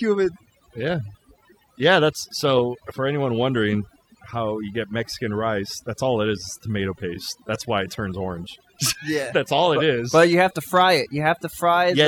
Cuban. Yeah, yeah. That's so. For anyone wondering, how you get Mexican rice, that's all it is, is tomato paste. That's why it turns orange. Yeah. that's all but, it is. But you have to fry it. You have to fry yeah,